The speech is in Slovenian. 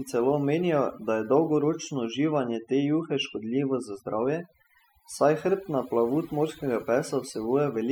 celo menijo, da je dolgoročno uživanje te juhe škodljivo za zdravje, saj hrbtna plavut morskega psa vsebuje